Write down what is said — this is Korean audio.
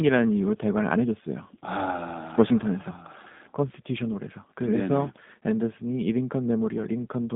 흑인이라는 이유로 대관을 안 해줬어요. 아... 워싱턴에서 컨스티튜셔널에서 그래서 네네. 앤더슨이 링컨 메모리얼 링컨